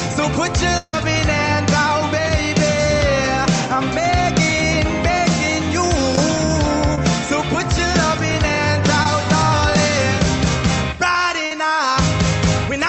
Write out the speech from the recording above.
So put your